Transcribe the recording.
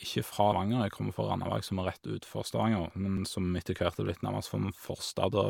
ikke fra Stavanger, jeg kommer fra Randaberg, som er rett utfor Stavanger, men som etter hvert er blitt nærmest som en forstad å